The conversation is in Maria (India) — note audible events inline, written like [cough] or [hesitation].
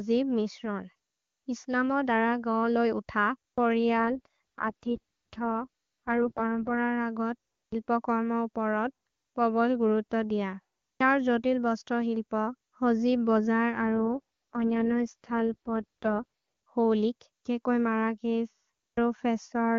हजिब् मिस्रोन्। इस्लमो दर गओन् लोय् उथ, परिअल्, अतिथ अरु परम्पर रगत् हिल्प कर्म उपरत् पबल् गुरुत दिअ। छ्हर् जोतिल् बस्त हिल्प हजिब् बजर् अरु अन्यनस्थल् पत्त होलिक् केकोज् मरकेश् [hesitation]